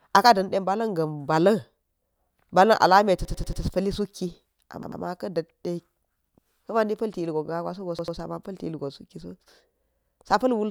aka̱ danɗe balan ga̱ ba̱la̱n, ba̱la̱n a lame ta̱s pali sukki, amma ka̱ ɗa̱nde ka̱ ma̱ni palti ilgon ga̱ gagwa̱sogo sa̱ ma̱n palti ilgon sukkiso, sa̱pa̱lwul